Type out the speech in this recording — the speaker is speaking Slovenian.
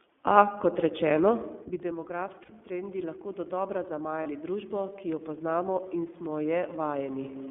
A, kot rečeno, bi demografski trendi lahko dodobra zamajali družbo, ki jo poznamo in smo je vajeni.